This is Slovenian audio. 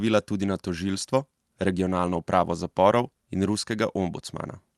tudi na tožilstvo, regionalno upravo zaporov in ruskega ombudsmana.